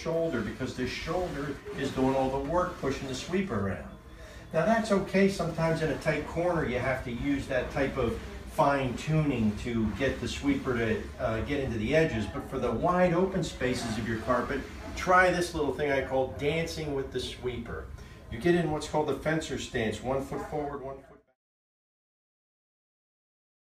shoulder because the shoulder is doing all the work pushing the sweeper around. Now that's okay sometimes in a tight corner you have to use that type of fine tuning to get the sweeper to uh, get into the edges but for the wide open spaces of your carpet try this little thing I call dancing with the sweeper. You get in what's called the fencer stance, one foot forward, one foot backward, and now your body is pushing